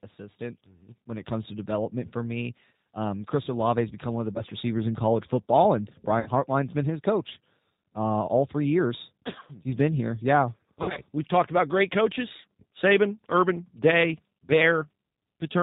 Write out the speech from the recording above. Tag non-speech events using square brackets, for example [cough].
assistant mm-hmm. when it comes to development for me. Um, Chris Olave has become one of the best receivers in college football, and Brian Hartline's been his coach uh, all three years. [coughs] He's been here, yeah. Okay, we've talked about great coaches Saban, Urban, Day, Bear,